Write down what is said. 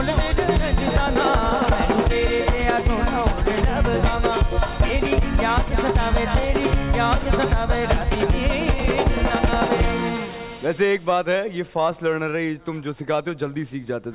एक बात है ये फास्ट लर्नर है तुम जो सिखाते हो जल्दी सीख जाते